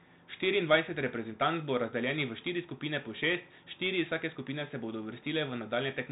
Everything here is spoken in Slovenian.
Štiriindvajset reprezentanc bo razdeljenih v štiri skupine po šest, štiri iz vsake skupine se bodo uvrstile v nadaljnje